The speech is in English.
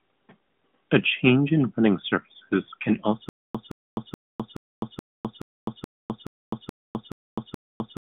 A change in running surfaces can also